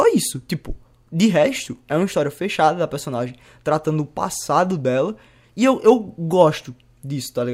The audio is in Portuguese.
isso. Tipo, de resto, é uma história fechada da personagem, tratando o passado dela. E eu, eu gosto disso, tá